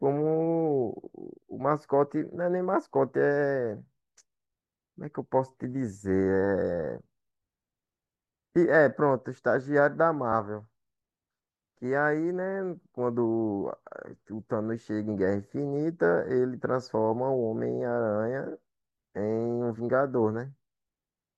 como o o mascote. Não é nem mascote, é. Como é que eu posso te dizer? É, ti- é pronto, estagiário da Marvel. E aí, né, quando ah, o Thanos chega em Guerra Infinita, ele transforma o Homem-Aranha em um Vingador, né?